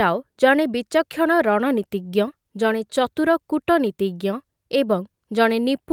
ଜଣେ ବିଚକ୍ଷଣ ରଣନୀତିଜ୍ଞ, ଜଣେ ଚତୁର କୂଟନୀତିଜ୍ଞ ଏବଂ ଜଣେ ନିପୁଣ